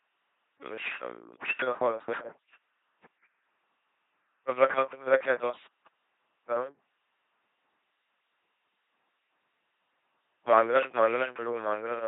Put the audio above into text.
مش مش كده خالص بلاك هات بلاك هات أصلا تمام ما عندناش ما عندناش بلو ما عندنا ما